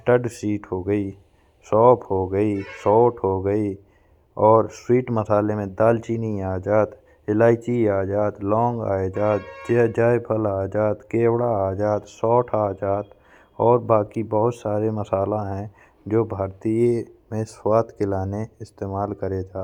Mustard seed हो गई, सौंफ हो गई, शौथ हो गई और स्वीट मसाला में दालचीनी आ जात, इलायची आ जात। लौंग आ जात, जायफल आ जात, केवड़ा आ जात, शौथ आ जात। और बाकी बहुत सारे मसाला हैं, जो भारत में स्वाद के लिए इस्तेमाल करे जात